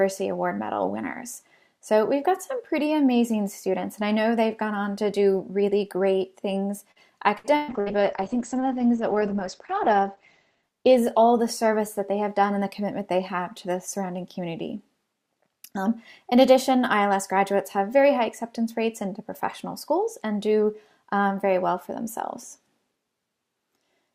University Award Medal winners. So we've got some pretty amazing students, and I know they've gone on to do really great things academically, but I think some of the things that we're the most proud of is all the service that they have done and the commitment they have to the surrounding community. Um, in addition, ILS graduates have very high acceptance rates into professional schools and do um, very well for themselves.